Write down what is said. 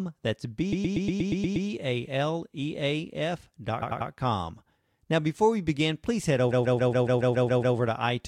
That's B A L E A F.com. Now, before we begin, please head over to iTunes